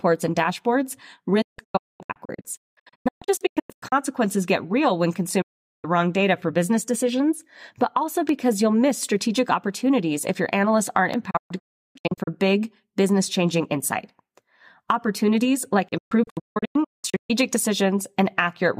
reports and dashboards risk going backwards. Not just because the consequences get real when consumers wrong data for business decisions, but also because you'll miss strategic opportunities if your analysts aren't empowered to go searching for big, business changing insight. Opportunities like improved reporting, strategic decisions, and accurate